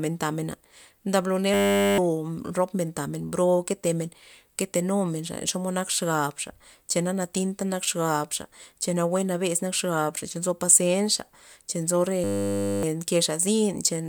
kamen tamen, ndablo nerla yolo ropmen tamen bro ketemen ketenumen xa len xomod nak xabxa chana natinta nakxa xabxa cha nawue nabes nak xabxa cha nzo pazenxa cha nzo re nkexa zyn cha